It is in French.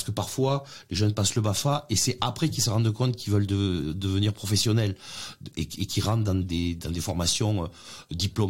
que parfois, les jeunes passent le BAFA et c'est après qu'ils se rendent compte qu'ils veulent devenir professionnels et, qu'ils rentrent dans des, formations euh,